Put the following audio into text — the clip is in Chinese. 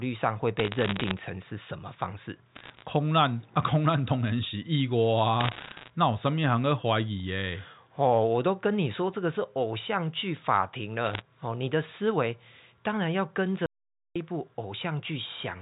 律上会被认定成是什么方式？空难啊，空难当然是意锅啊！那我身边还会怀疑耶。哦，我都跟你说，这个是偶像剧法庭了。哦，你的思维当然要跟着一部偶像剧《想